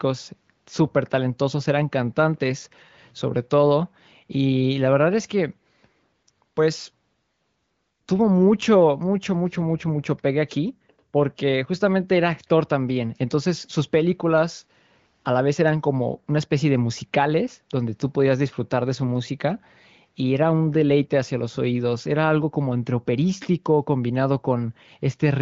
súper talentosos, eran cantantes, sobre todo. Y la verdad es que, pues, tuvo mucho, mucho, mucho, mucho, mucho pegue aquí. Porque justamente era actor también. Entonces, sus películas a la vez eran como una especie de musicales donde tú podías disfrutar de su música y era un deleite hacia los oídos. Era algo como entre operístico combinado con este